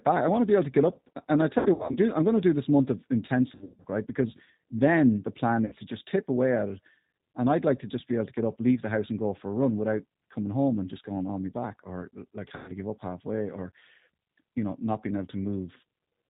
back. I want to be able to get up. And I tell you what, I'm doing, I'm going to do this month of intensive work, right? Because then the plan is to just tip away at it. And I'd like to just be able to get up, leave the house and go for a run without coming home and just going on me back or like having to give up halfway or, you know, not being able to move.